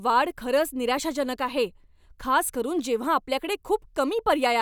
वाढ खरंच निराशाजनक आहे, खास करून जेव्हां आपल्याकडे खूप कमी पर्याय